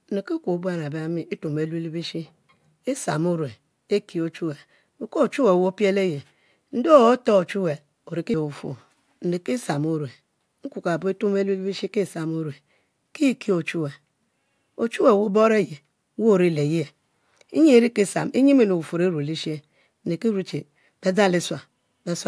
nriki kuo buan abami e'tuomb belu le-bishi e'sam orue e'kie ochuwe beco ochuwue we opiel e'ye nde otor ichuwue, nriki sam orue nrue abo tuomb belu le-bishi, e sam orue ki e’ ki ochuwe ochuwe we obore ye wu ori leye nnyi e'rikisam nyimu le wufuor e'rue le she nri ki rue chie be dzang lisual besual